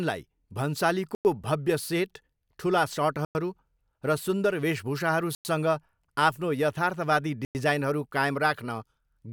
भन्सालीको 'भव्य सेट, ठुला सटहरू र सुन्दर वेशभूषाहरू' सँग आफ्नो यथार्थवादी डिजाइनहरू कायम राख्न